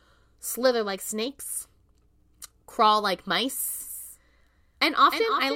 slither like snakes, crawl like mice. And often I